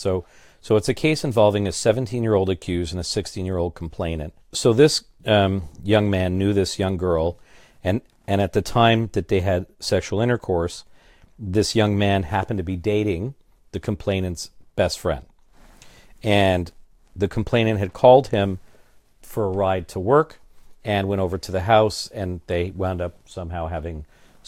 So so it's a case involving a 17-year-old accused and a 16-year-old complainant. So this um, young man knew this young girl and and at the time that they had sexual intercourse, this young man happened to be dating the complainant's best friend. And the complainant had called him for a ride to work and went over to the house, and they wound up somehow having